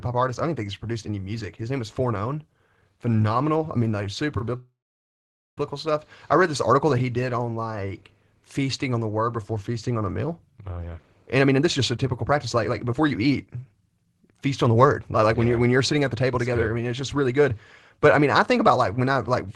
hop artist. I don't think he's produced any music. His name is Fornone. Phenomenal. I mean, like super biblical stuff. I read this article that he did on like feasting on the word before feasting on a meal. Oh yeah. And I mean, and this is just a typical practice. Like like before you eat, feast on the word. Like, like yeah. when you're when you're sitting at the table together. I mean, it's just really good. But I mean, I think about like when I like